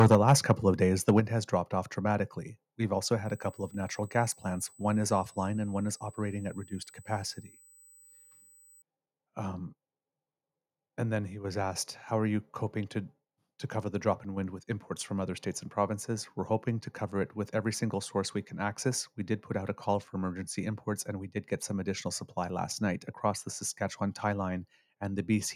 the last couple of days, the wind has dropped off dramatically. We've also had a couple of natural gas plants. One is offline and one is operating at reduced capacity. Um, and then he was asked, How are you coping to, to cover the drop in wind with imports from other states and provinces? We're hoping to cover it with every single source we can access. We did put out a call for emergency imports, and we did get some additional supply last night across the Saskatchewan tie line and the BC